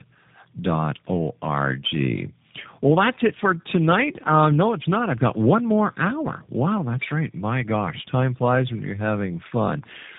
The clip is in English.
Well, that's it for tonight. Uh, no, it's not. I've got one more hour. Wow, that's right. My gosh, time flies when you're having fun.